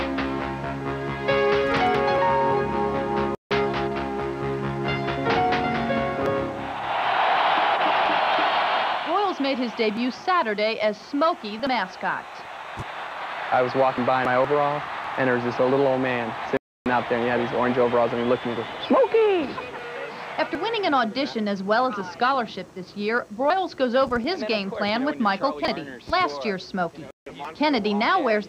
made his debut Saturday as Smokey the mascot. I was walking by my overalls, and there was this little old man sitting out there, and he had these orange overalls, and he looked at me and goes, Smokey! After winning an audition as well as a scholarship this year, Broyles goes over his game plan with Michael Kennedy, last year's Smokey. Kennedy now wears